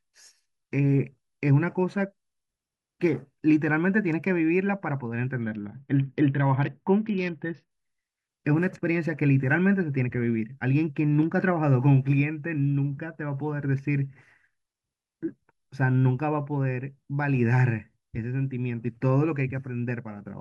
s- eh, es una cosa que literalmente tienes que vivirla para poder entenderla. El, el trabajar con clientes es una experiencia que literalmente se tiene que vivir. Alguien que nunca ha trabajado con un cliente nunca te va a poder decir, o sea, nunca va a poder validar ese sentimiento y todo lo que hay que aprender para